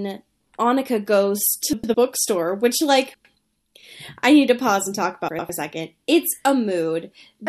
Annika goes to the bookstore, which like I need to pause and talk about for a second. It's a mood